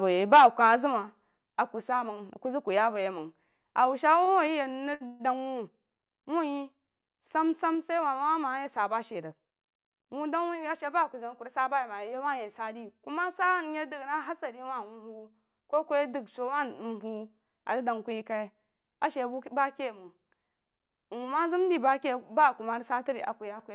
ré ba wuu ma zəm a ku rig sa na̍g zəg kuya bu ye ba a ku rig sa məng nəg ku zəg ku ya bu yi məng a wuh shaq wuu a yik rig dəg wuu wah sam sam saí wah ma yí sa ba she rig wuu dəg wuh a she ba ku zəm a ku ríg sa bayiməng a awah yek de ku bna sa nyek dəg na hasarí wah nwu ko ku yi dəg so wu nwu a raíg dəg ku yí kaí a she bəg ba ke məng wuu ma zam de ba ke ba ku ma rig sa tre a ku ya a ku